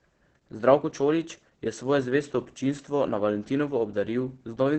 Zdravko Čolić je svoje zvesto občinstvo na valentinovo obdaril z novim